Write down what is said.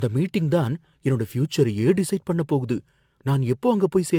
Meeting தான் என்னோட ஃபியூச்சரையே டிசைட் பண்ண போகுது. நான் எப்போ அங்க போய்